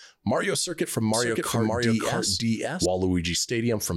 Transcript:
Mario Circuit from Mario Kart DS, Waluigi Stadium from